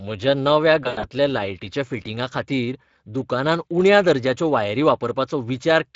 म्हज्या नव्या घरांतल्या लायटीच्या फिटिंगांखातीर दुकानान उण्या दर्ज्याच्यो वायरी वापरपाचो विचार